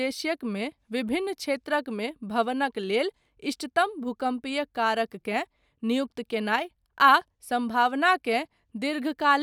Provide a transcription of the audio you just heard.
उद्देश्यक मे विभिन्न क्षेत्रकमे भवनक लेल इष्टतम भूकम्पीय कारककेँ नियुक्त कयनाय आ सम्भावना केँ दीर्घकालिक